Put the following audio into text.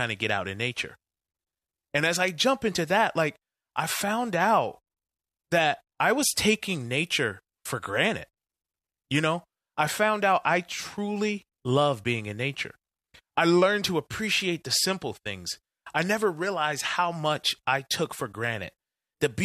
kind of get out in nature. And as I jump into that, like I found out that I was taking nature for granted. You know, I found out I truly love being in nature. I learned to appreciate the simple things. I never realized how much I took for granted, the